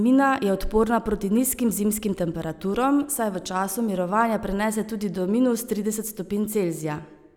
asimina je odporna proti nizkim zimskim temperaturam, saj v času mirovanja prenese tudi do minus trideset stopinj Celzija.